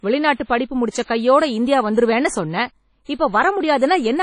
வெளிநாட்டு படிப்பு முடிச்ச கையோட இந்தியா வந்துருவேன்னு சொன்ன, இப்ப வர முடியாதுன்னா என்ன